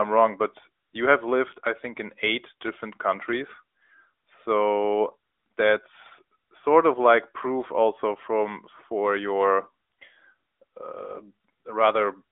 I'm wrong, but you have lived, I think, in eight different countries. So that's sort of like proof also from for your uh, rather